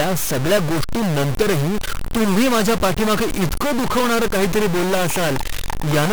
सगळ्या गोष्टींनंतरही तुम्ही माझ्या पाठीमागे इतकं दुखवणारं काहीतरी बोलला असाल यानंच